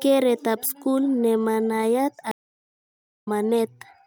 Keretab skul nemanayat somanet